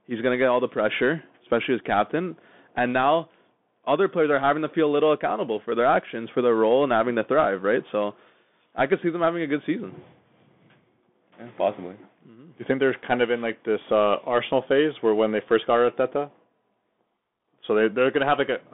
He's gonna get all the pressure, especially as captain. And now, other players are having to feel a little accountable for their actions, for their role, and having to thrive. Right. So, I could see them having a good season. Yeah, possibly. Mm-hmm. You think they're kind of in like this uh, Arsenal phase where when they first got Arteta, so they they're gonna have like a,